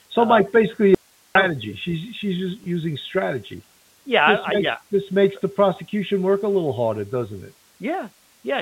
So, uh, Mike, basically, strategy. She's she's just using strategy. Yeah, this I, makes, yeah. This makes the prosecution work a little harder, doesn't it? Yeah, yeah.